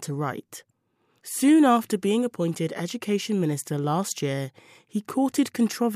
right. Soon after being appointed Education Minister last year, he courted controversy